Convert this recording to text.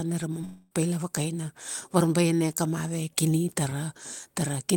na ra mamat paila vakaina varbaiane kamave kini tara, tara